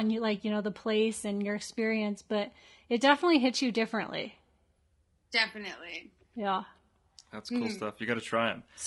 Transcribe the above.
on you like, you know, the place and your experience, but it definitely hits you differently. Definitely. Yeah. That's cool mm. stuff. You got to try them. So